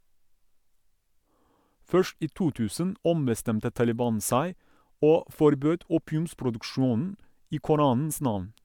Først i 2000 ombestemte Taliban seg, og forbød opiumsproduksjonen i koranens navn.